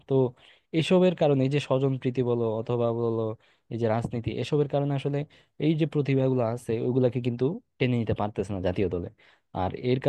তো এসবের কারণে এই যে স্বজনপ্রীতি বলো অথবা বলো এই যে রাজনীতি এসবের কারণে আসলে এই যে প্রতিভাগুলো আছে ওগুলাকে কিন্তু টেনে নিতে পারতেছে না জাতীয় দলে আর এর